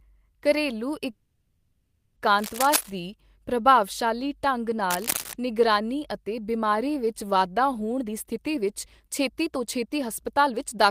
ਘਰੇਲੂ ਇਕਾਂਤਵਾਸ ਦੀ ਪ੍ਰ੍ਭਾਵਸ਼ਾਲੀ ਢੰਗ ਨਾਲ ਨਿਗਰਾਨੀ ਅਤੇ ਬਿਮਾਰੀ ਵਿੱਚ ਵਾਧਾ ਹੋਣ ਦੀ ਸਥਿਤੀ ਵਿੱਚ ਛੇਤੀ ਤੋਂ ਛੇਤੀ ਹਸਪਤਾਲ ਵਿੱਚ